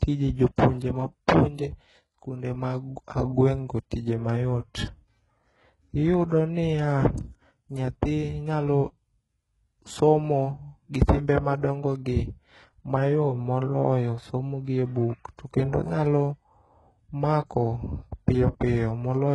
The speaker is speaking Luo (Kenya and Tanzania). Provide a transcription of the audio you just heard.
tije jopuonje mapuonje skunde ma agweng'go tije mayot, iyudoniya nyathi nyalo somo gi simbe madonjogie mayom moloyo somo gie buk to kendo onyalo mako piyo piyo moloyo